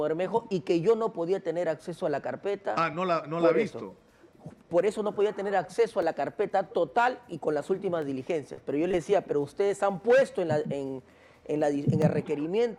Bermejo y que yo no podía tener acceso a la carpeta. Ah, no la, no la ha visto. Por eso no podía tener acceso a la carpeta total y con las últimas diligencias. Pero yo le decía, pero ustedes han puesto en, la, en en, el requerimiento